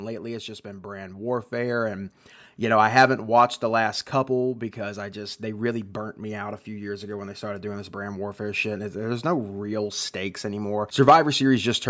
Lately, it's just been brand warfare and you know, I haven't watched the last couple because I just they really burnt me out a few years ago when they started doing this brand warfare shit. And there's no real stakes anymore. Survivor Series just